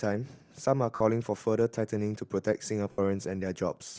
time some are calling for further tightening to protect Singaporeans and their jobs